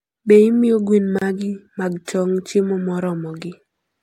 Be imiyo gwen magi mag tong' chiemo moromogi?